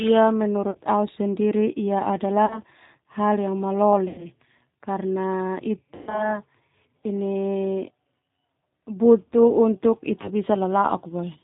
Ia menurut au sendiri ia adalah hal yang malole karna ita ini butuh untuk ita bisa lalaok boe.